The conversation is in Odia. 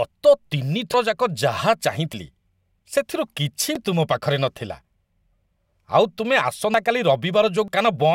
ଗତ ତିନି ଥର ଯାକ ଯାହା ଚାହିଁଥିଲି ସେଥିରୁ କିଛି ତୁମ ପାଖରେ ନଥିଲା, ଆଉ ତୁମେ ଆସନ୍ତାକାଲି ରବିବାର ଯୋଗୁଁ ଦୋକାନ ବନ୍ଦ